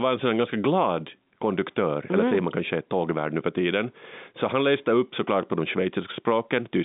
var en sån ganska glad konduktör, mm. eller säger man kanske tågvärd nu för tiden. Så han läste upp såklart på de schweiziska språken,